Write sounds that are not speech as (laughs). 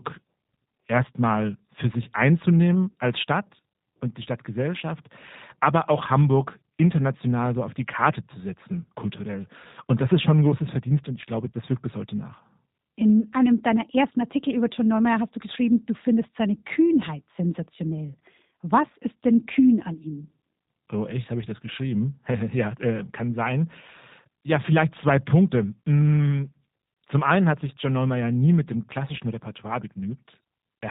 erstmal für sich einzunehmen als Stadt und die Stadtgesellschaft, aber auch Hamburg international so auf die Karte zu setzen, kulturell. Und das ist schon ein großes Verdienst und ich glaube, das wirkt bis heute nach. In einem deiner ersten Artikel über John Neumeier hast du geschrieben, du findest seine Kühnheit sensationell. Was ist denn kühn an ihm? Oh, echt? Habe ich das geschrieben? (laughs) ja, äh, kann sein. Ja, vielleicht zwei Punkte. Mm, zum einen hat sich John Neumeier nie mit dem klassischen Repertoire begnügt. Er